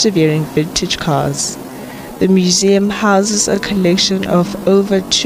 persevering vintage cars. The museum houses a collection of over